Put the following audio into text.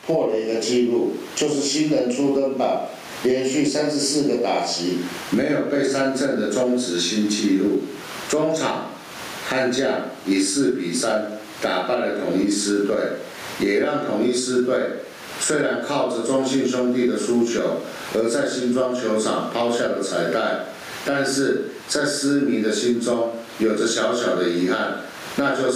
破了一个纪录，就是新人初登板连续三十四个打击没有被三振的中职新纪录。中场悍将以四比三打败了统一狮队，也让统一师队虽然靠着中信兄弟的输球而在新庄球场抛下了彩带，但是在失迷的心中有着小小的遗憾。那就